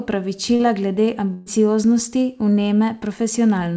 opravičila glede ambicioznosti, vneme, profesionalnosti.